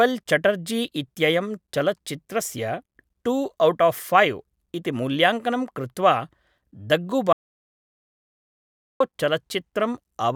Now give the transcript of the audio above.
चटर्जी इत्ययं चलच्चित्रस्य two out of five इति मूल्याङ्कनं कृत्वा दग्गुबाटि चलच्चित्रम्